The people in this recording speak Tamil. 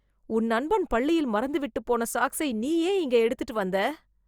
உன் நண்பன் பள்ளியில் மறந்து விட்டுப் போன சாக்ஸை, நீ ஏன் இங்க எடுத்துட்டு வந்தே...